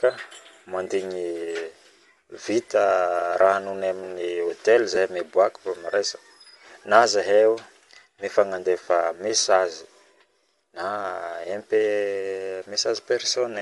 mandigny vita raha nanonay taminy hotel zahay vao miresaka na zahay o mifangnandefa mesazy na mp message personnele